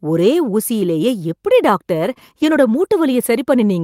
ஒரே ஊசியிலயே எப்படி டாகடர் என்னோட மூட்டு வலிய சரி பண்ணினீங்க?